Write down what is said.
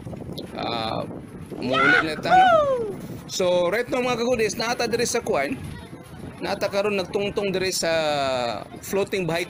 uh, ah, mulit na ta, no? So right now mga kagudes naata diri sa kwan naata karon nagtungtong diri sa floating bahay